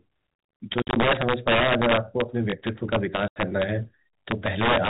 जो जो मैं समझ पाया अगर आपको अपने व्यक्तित्व का विकास करना है तो पहले